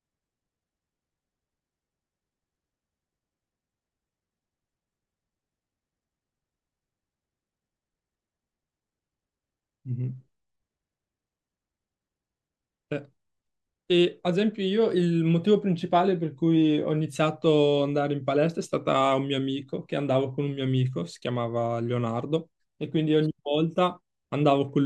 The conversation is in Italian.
Mhm. E ad esempio io il motivo principale per cui ho iniziato ad andare in palestra è stata un mio amico, che andavo con un mio amico, si chiamava Leonardo, e quindi ogni volta andavo con